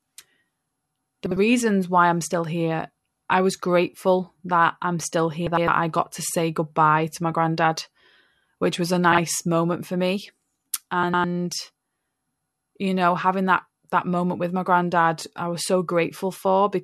the reasons why I'm still here, I was grateful that I'm still here, that I got to say goodbye to my granddad, which was a nice moment for me. And, you know, having that that moment with my granddad I was so grateful for